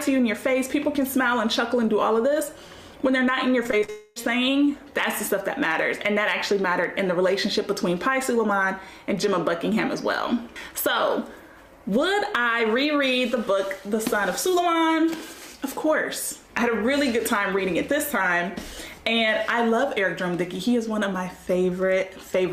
to you in your face. People can smile and chuckle and do all of this when they're not in your face, saying, that's the stuff that matters. And that actually mattered in the relationship between Pai Suleman and Gemma Buckingham as well. So would I reread the book, The Son of Suleman? Of course. I had a really good time reading it this time. And I love Eric Dickey. He is one of my favorite, favorite